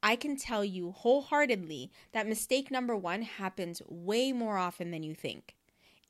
I can tell you wholeheartedly that mistake number one happens way more often than you think.